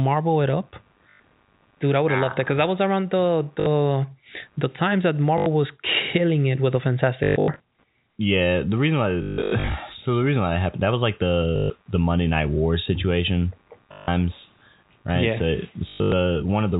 marble it up. Dude, I would have ah. loved that because that was around the the the times that Marvel was killing it with the Fantastic Four. Yeah, the reason why the, so the reason why that happened that was like the the Monday Night War situation times, right? Yeah. So so the one of the